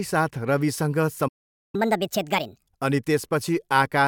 खुसीसाथ रविसँग सम्बन्धविच्छेद गरिन् अनि त्यसपछि